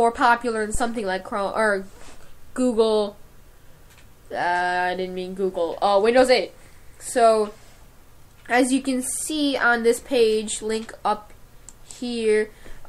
more popular than something like Chrome or Google. Uh, I didn't mean Google. Uh, Windows 8. So, as you can see on this page, link up here,